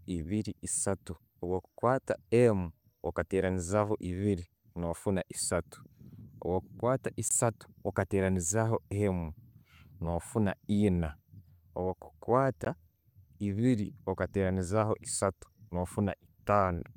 ebiri, esatu. Obwokukwata emu okateranizaho ebiiri, no funa esatu. Bwo'kukwata esatu, okateranizaho emu, no'funa ena. Obwokukwata ebiri okateranizaho esatu, ofuna etano.